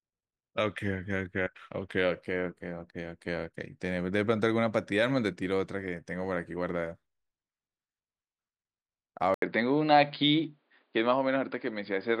Ok, ok, ok. Ok, ok, ok, ok, ok, ok. Tenemos de pronto alguna para tirarme, te tiro otra que tengo por aquí guardada. A ver, tengo una aquí que es más o menos ahorita que me decía ese